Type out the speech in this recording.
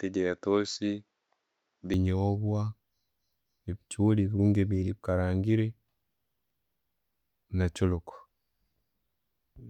egyo eyatoosi, binyobwa, ebichooli ebirungi ebikarangire na chorooko.